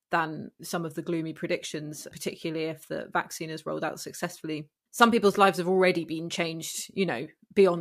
than some of the gloomy predictions, particularly if the vaccine is rolled out successfully some people's lives have already been changed, you know, beyond